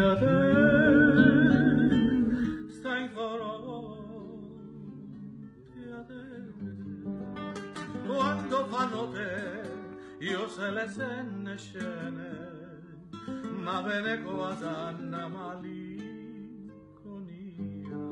a te, stai fronte a te. Quando fanno te, io se le senne scene, ma ve ne guadagna malinconia.